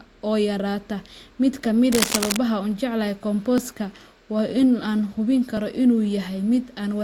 oo yaraata. Mid ka mid ah sababaha aan u jecelahay compostka waa in aan hubin karo in uu yahay mid aan